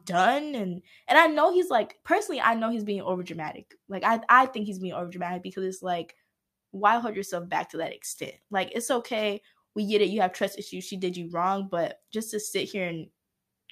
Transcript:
done, and and I know he's like, personally, I know he's being overdramatic. Like, I I think he's being overdramatic because it's like, why hold yourself back to that extent? Like, it's okay, we get it. You have trust issues. She did you wrong, but just to sit here and